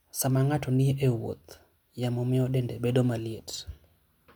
Sama ng'ato ni e wuoth, yamo miyo dende bedo maliet.